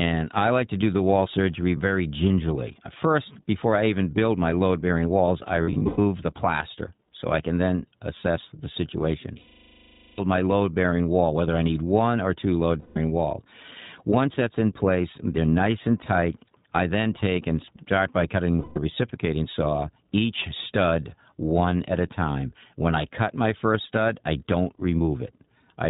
And I like to do the wall surgery very gingerly. First, before I even build my load bearing walls, I remove the plaster so I can then assess the situation. my load bearing wall, whether I need one or two load bearing wall. Once that's in place, they're nice and tight. I then take and start by cutting a reciprocating saw each stud one at a time. When I cut my first stud, I don't remove it. I